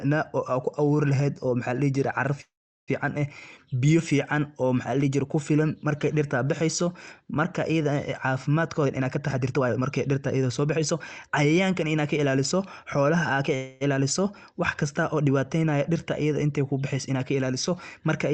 ficna oo a ku aburi lehed oo maxa ladi jire oo cara fican eh, biyo fican oo kufilan markay mirta baxeyso marka ayadha eh cafimad kodha wa inad kataxarto marka mirta ayadha sobaxeysa cayayanka nah inad kai laliso, xolaha ad ka ilaliso wax kista oo dibateynayo wa inad ka ilaliso iyada inta ay kubaxeyso, marka